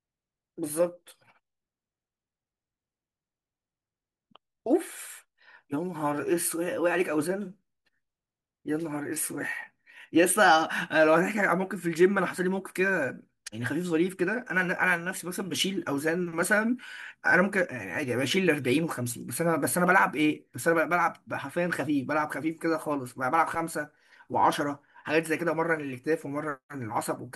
بالظبط اوف يا نهار اسود وقع عليك اوزان يا نهار اسوح يا اسطى أنا لو هنحكي عن موقف في الجيم انا حصل لي موقف كده يعني خفيف ظريف كده انا انا عن نفسي مثلا بشيل اوزان مثلا انا ممكن يعني عادي يعني بشيل 40 و50 بس انا بس انا بلعب ايه بس انا بلعب حرفيا خفيف بلعب خفيف كده خالص بلعب خمسة وعشرة حاجات زي كده مره للاكتاف ومره للعصب